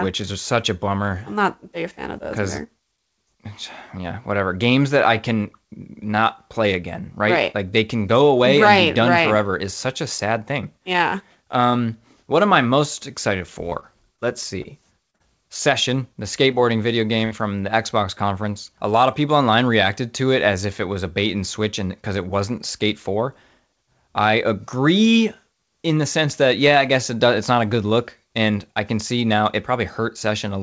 which is such a bummer. I'm not a big fan of those. yeah, whatever games that I can not play again, right? right. Like they can go away right, and be done right. forever is such a sad thing. Yeah. Um, what am I most excited for? Let's see. Session, the skateboarding video game from the Xbox conference. A lot of people online reacted to it as if it was a bait and switch and because it wasn't Skate 4. I agree in the sense that yeah, I guess it does it's not a good look and I can see now it probably hurt Session a